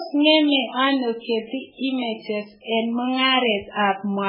ng'emei ano Getty images eng Mung'areet ab